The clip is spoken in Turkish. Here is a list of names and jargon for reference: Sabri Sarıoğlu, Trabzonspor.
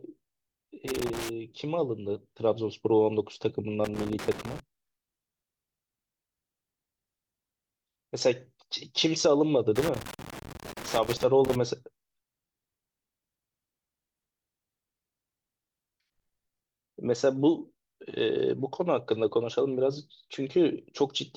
e, kime alındı Trabzonspor U19 takımından milli takıma? Mesela ki- kimse alınmadı değil mi? Sabri Sarıoğlu mesela, mesela bu e, bu konu hakkında konuşalım biraz. Çünkü çok ciddi